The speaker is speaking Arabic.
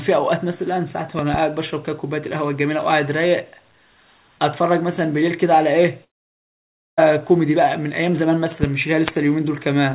في اوقات مثلا ساعات وانا قاعد بشرب كده كوبايه القهوه الجميله وقاعد رايق اتفرج مثلا بالليل كده على ايه حاجه كوميدي بقى من ايام زمان مثلا مش هي لسه اليومين دول كمان